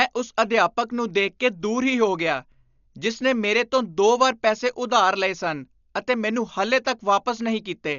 ਉਸ ਅਧਿਆਪਕ ਨੂੰ ਦੇਖ ਕੇ ਦੂਰ ਹੀ ਹੋ ਗਿਆ ਜਿਸ ਨੇ ਮੇਰੇ ਤੋਂ ਦੋ ਵਾਰ ਪੈਸੇ ਉਧਾਰ ਲਏ ਸਨ ਅਤੇ ਮੈਨੂੰ ਹਾਲੇ ਤੱਕ ਵਾਪਸ ਨਹੀਂ ਕੀਤੇ।